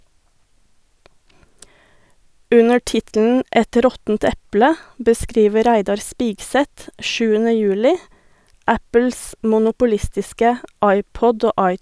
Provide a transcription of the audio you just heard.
Under tittelen «Et råttent eple» beskriver Reidar Spigseth 7. juli Apples monopolistiske iPod- og